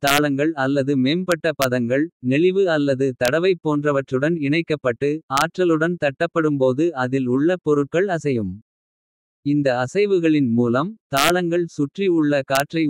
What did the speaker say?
தாளங்கள் அல்லது மேம்பட்ட பதங்கள். நெளிவு அல்லது தடவை போன்றவற்றுடன் இணைக்கப்பட்டு. ஆற்றலுடன் தட்டப்படும்போது அதில் உள்ள பொருட்கள் அசையும். இந்த அசைவுகளின் மூலம் தாளங்கள் சுற்றி உள்ள காற்றை.